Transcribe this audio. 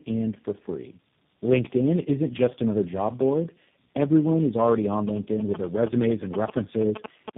and for free. LinkedIn isn't just another job board. Everyone is already on LinkedIn with their resumes and references,